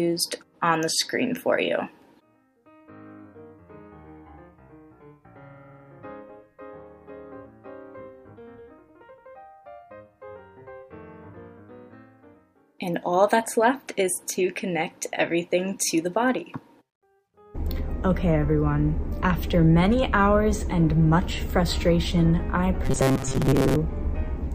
used on the screen for you. and all that's left is to connect everything to the body. Okay, everyone. After many hours and much frustration, I present to you